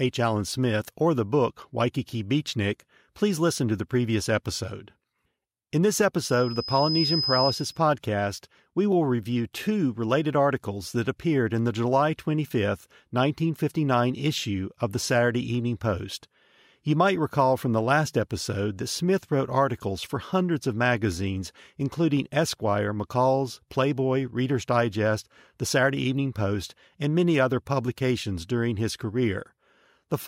H. Allen Smith or the book Waikiki Beachnik, please listen to the previous episode. In this episode of the Polynesian Paralysis Podcast, we will review two related articles that appeared in the July 25, 1959 issue of the Saturday Evening Post you might recall from the last episode that Smith wrote articles for hundreds of magazines, including Esquire, McCall's, Playboy, Reader's Digest, the Saturday Evening Post, and many other publications during his career. The